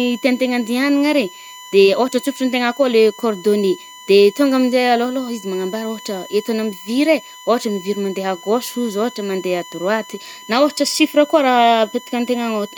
tiàn-tegna andianagna re, de ôhatra antsofotro antegna akô le coordonnées. De tônga aminje alôloha izy magnambara ôhatra eto anà miviry e ôhatra miviry mande à gauche ozy, ôhatra mande à droite.na ôhatra chiffre koà raha apetaka an-tegna